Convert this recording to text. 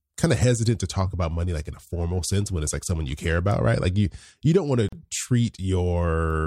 kind of hesitant to talk about money like in a formal sense when it's like someone you care about, right? Like you you don't want to treat your